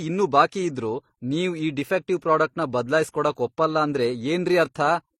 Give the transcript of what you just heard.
ಇನ್ನೂ ಬಾಕಿಯಿದ್ರೂ ನೀವ್ ಈ ಡಿಫೆಕ್ಟಿವ್ ಪ್ರಾಡಕ್ಟ್ನ ಬದ್ಲಾಯ್ಸ್ ಕೊಡಕ್ ಒಪ್ಪಲ್ಲ ಅಂದ್ರೆ ಏನ್ರೀ ಅರ್ಥ?!